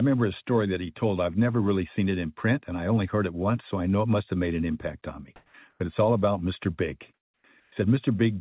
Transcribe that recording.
remember a story that he told. I've never really seen it in print and I only heard it once, so I know it must have made an impact on me. But it's all about Mr. Big. He said, Mr. Big